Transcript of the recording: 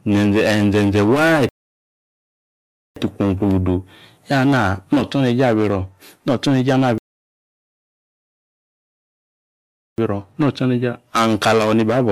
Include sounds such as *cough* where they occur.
*hesitation* eeyi inzenze waa eeyi ta ikwom gbruguduu. Ya hana o̱tsoneje eeyi abi iro notsoneje eeyi, ami kalo̱ niba abo̱